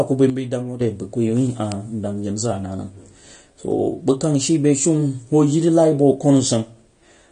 ku bai mbai dang wuh re bang ku wuh yangha ndang jan azaa na nam bang kang shi beshe nwuh jiri nai mang wuh kunzang,